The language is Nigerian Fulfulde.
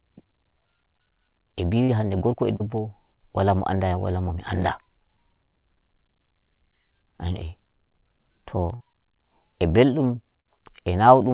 E biri hande e gorko e debbo wala mo anda yam wala mo mi anda. A nani eh to e beldum e naudum